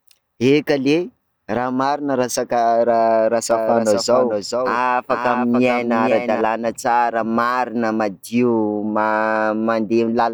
Eka ley, raha marina raha saka- raha safanao zao, afaka miaina ara-dalàna tsara marina, madio, ma- mandeha amin'ny lalana